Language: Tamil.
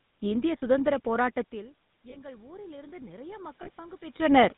இந்திய சுதந்திரப் போராட்டத்தில் எங்கள் ஊரில் இருந்து நிறைய மக்கள் பங்கு பெற்றனர்